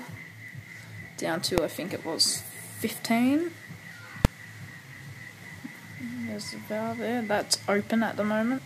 down to I think it was 15. There's the valve there. That's open at the moment.